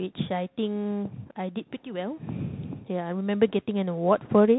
which I think I did pretty well ya I remember getting an award for it